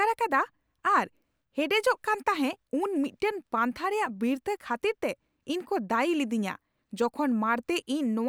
ᱟᱠᱟᱫᱟ ᱟᱨ ᱦᱮᱰᱮᱡᱚᱜ ᱠᱟᱱ ᱛᱟᱦᱮᱸ ᱩᱱ ᱢᱤᱫᱴᱟᱝ ᱯᱟᱱᱛᱷᱟ ᱨᱮᱭᱟᱜ ᱵᱤᱨᱛᱷᱟᱹ ᱠᱷᱟᱹᱛᱤᱨ ᱛᱮ ᱤᱧᱠᱚ ᱫᱟᱹᱭᱤ ᱞᱤᱫᱤᱧᱟ ᱡᱚᱠᱷᱚᱱ ᱢᱟᱲᱛᱮ ᱤᱧ ᱱᱚᱶᱟ